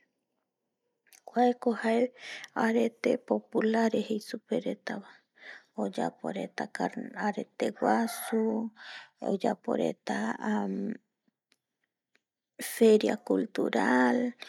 kuaeko jae arete populare jei supe retava, oyapo reta car arete guasu oyaporeta feria cultural